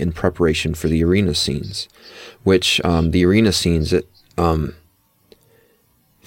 in preparation for the arena scenes, which um, the arena scenes it um,